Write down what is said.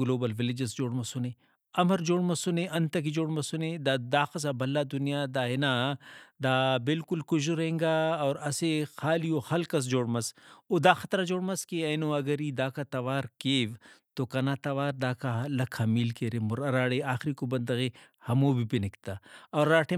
global village ئس جوڑ مسنے امر جوڑ مسنے انتکہ جوڑ مسنے دا داخسا بھلا دنیا دا ہنا دا بالکل کُژرینگا اور اسہ خالیئو خلق ئس جوڑ مس او دا خاطرا جوڑ مس کہ اینو اگر ای داکا توار کیو تو کنا توار داکا لکھا میل کہ مُر ہراڑے آخیرکو بندغے ہمو بھی بنک تہ ۔اور ہراٹائما